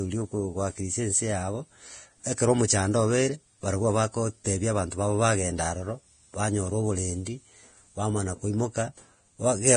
oria okowakirisa ense yabo, ekero omochando obeire barabwo obagotebia abanto babo bagenda aroro banyora oborendi, bamana koimoka ba